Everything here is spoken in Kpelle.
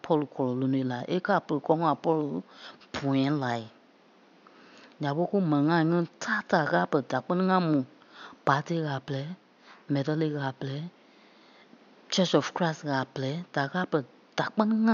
pɔ̂ri kɔlɔ lonoi lai, é kɛ́ a pere kɔ́lɔŋɔɔ a pɔ̂ri bɔ̃yâi lai. Ǹya ɓé kú m̀ɛni ŋai ŋí tàa taa ɣâla pɛrɛ da kpɛ́ni ŋa mu. Bate ɣâla pɛrɛi, Mɛtɛle ɣâla pɛrɛi, Church of Christ ɣâla pɛrɛi, da ɣâla pɛrɛ da kpɛ́ni ŋa.